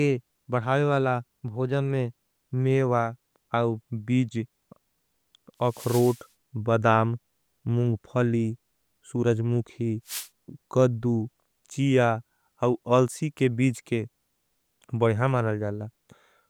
बढ़ावेवाला भोजन में मेवा और बीज। अखरोट, बदाम, मुखफली, सुरजमुखी, कद्दू। चीया और अलसी के बीज के बढ़िया माला जाला